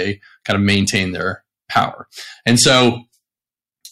they kind of maintain their power. And so,